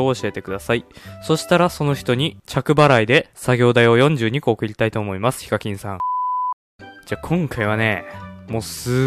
を教えてください。そしたらその人に着払いで作業代を42個送りたいと思います。ヒカキンさん。じゃ今回はね、もうす